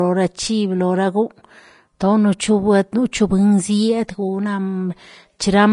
chibloragunꞌ, tonochubwet luchobuen dietgoꞌmaꞌa cheramaꞌ